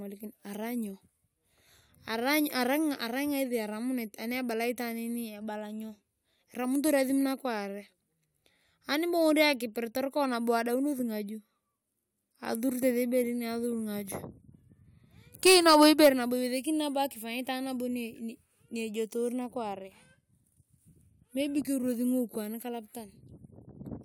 akingolikin arai nyo ama arai ngae eramunit ama ebala itaan ngininyo eramunitor asimu nakware anibongori akiper torukoi nabo adaunosi ngaju asur tete ibere ngaju. Keyei nabo ibere tete iwesekini akifanyitaan niesootor nakwaan maybe keruosi ngingokwo arukalapatan